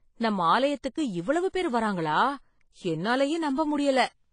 நம்ம ஆலயத்துக்கு இவ்வளவு பேர் வராங்களா, என்னாலயே நம்ப முடியல!